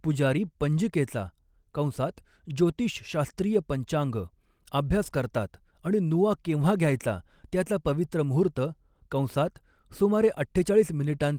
पुजारी पंजिकेचा कंसात ज्योतिषशास्त्रीय पंचांग अभ्यास करतात आणि नुआ केव्हा घ्यायचा त्याचा पवित्र मुहूर्त कंसात सुमारे अठ्ठेचाळीस मिनिटांचा